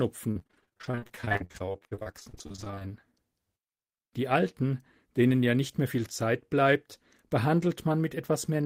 Schnupfen scheint kein Kraut gewachsen zu sein. Die Alten, denen ja nicht mehr viel Zeit bleibt, behandelt man mit etwas mehr